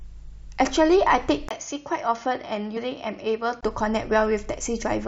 actually I take taxis quite often and usually am able to connect well with taxi drivers